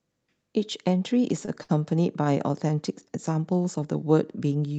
each entry is accompanied by authentic examples of the word being